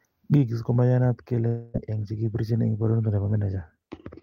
Giggs komaiyanat kele eng che kibirchin eng boroindo nebo menecha.